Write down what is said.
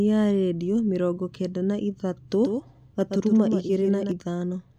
ya rĩndiũ mĩrongo kenda na ithatũ gaturumo igĩrĩ na ithano